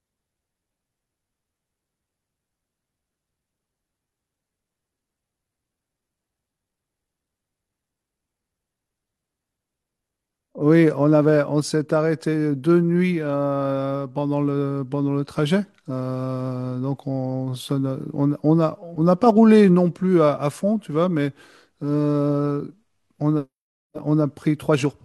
Oui, on avait, on s'est arrêté deux nuits euh, pendant le, pendant le trajet. Euh, donc, on, se- on, on a, on n'a pas roulé non plus à, à fond, tu vois, mais euh, on a, on a pris trois jours